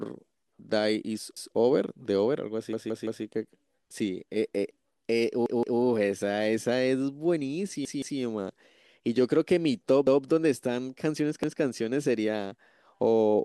Die Is Over, de Over, algo así que. Sí, eh, eh, eh, uf, esa, esa es buenísima. Y yo creo que mi top donde están canciones, canciones sería o